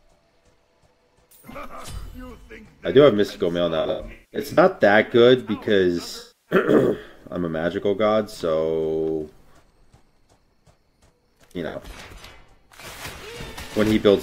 I do have Mystical Mail now, though. It's not that good because I'm a magical god, so you know, when he builds